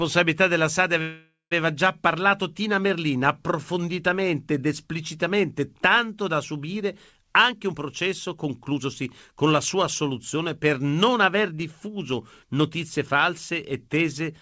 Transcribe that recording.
responsabilità della SAD aveva già parlato Tina Merlina approfonditamente ed esplicitamente, tanto da subire anche un processo conclusosi con la sua assoluzione per non aver diffuso notizie false e tese